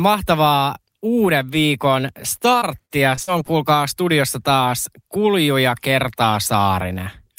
mahtavaa uuden viikon starttia. Se on kuulkaa studiossa taas Kuljuja kertaa Saarinen.